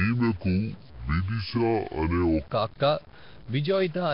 ఈమెకు బిదిశా అనే ఒక అక్క, బిజోయితా